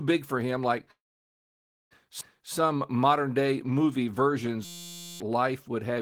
big for him, like some modern day movie versions life would have